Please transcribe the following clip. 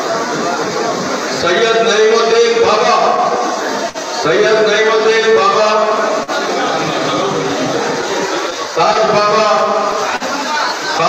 Syed Naimuddin बाबा ताज बाबा